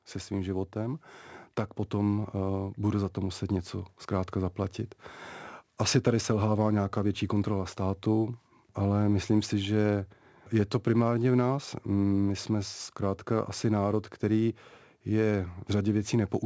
se svým životem, tak potom uh, budu za to muset něco zkrátka zaplatit. Asi tady selhává nějaká větší kontrola státu, ale myslím si, že je to primárně v nás. Mm, my jsme zkrátka asi národ, který je v řadě věcí